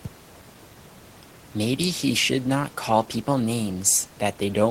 Maybe he should not call people names that they don't